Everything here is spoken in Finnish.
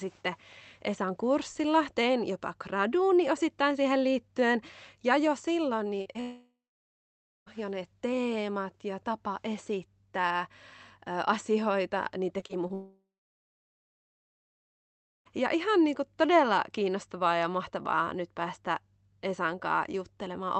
sitten Esan kurssilla, tein jopa graduuni osittain siihen liittyen. Ja jo silloin niin ja ne teemat ja tapa esittää asioita, niin teki muhun Ja ihan niin kuin todella kiinnostavaa ja mahtavaa nyt päästä Esankaa juttelemaan